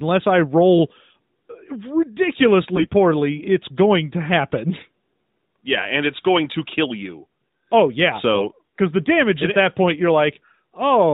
unless I roll ridiculously poorly, it's going to happen. Yeah. And it's going to kill you. Oh, yeah. So, because the damage at that point, you're like, oh,